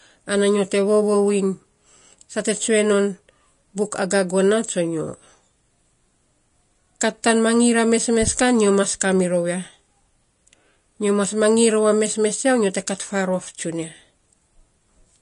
iny sa te tsue non buk agagon na tsonyo. ka tan mangiir a kan nyo mas kamiror ya. Nyo mas mangiir ror a mesmes tsiau nyo te kat faarof tsunia.